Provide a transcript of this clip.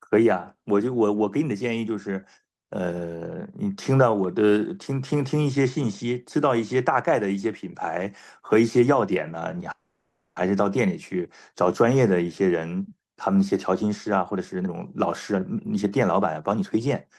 可以啊，我就我我给你的建议就是，呃，你听到我的听听听一些信息，知道一些大概的一些品牌和一些要点呢，你还是到店里去找专业的一些人，他们那些调琴师啊，或者是那种老师啊，那些店老板啊，帮你推荐，